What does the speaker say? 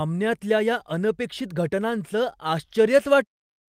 सामन्यातल्या या अनपेक्षित घटनांचं आश्चर्यच वाटलं मला.